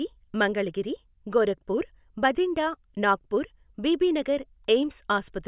Mangalagiri, Gorakhpur, Bathinda, Nagpur, Bibinagar AIIMS ఆసుపత్రులలో